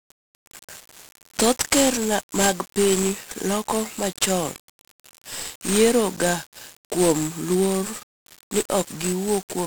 Thoth Ker nag piny Loka machon yieroga kuom luor ni ok giwuo kuom